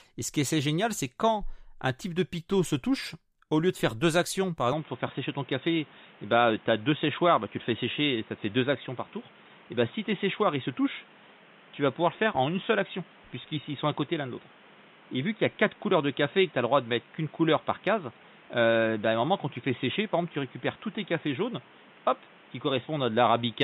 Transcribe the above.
Et ce qui est assez génial, c'est quand un type de picto se touche, au lieu de faire deux actions, par exemple, pour faire sécher ton café, et bah, tu as deux séchoirs, bah, tu le fais sécher, ça te fait deux actions par tour. Et bah, si tes séchoirs, ils se touchent, tu vas pouvoir le faire en une seule action, puisqu'ils sont à côté l'un de l'autre. Et vu qu'il y a quatre couleurs de café et que tu as le droit de mettre qu'une couleur par case, euh, bah, à un moment, quand tu fais sécher, par exemple, tu récupères tous tes cafés jaunes, hop, qui correspondent à de l'arabica,